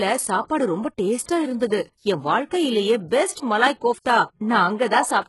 சாப்பாடு ரொம்ப டேஸ்ட்டா இருந்தது. என் வாழ்க்கையிலேயே பெஸ்ட் மலாய் கோஃப்தா நான் அங்கதான் சாப்பிட்டேன்.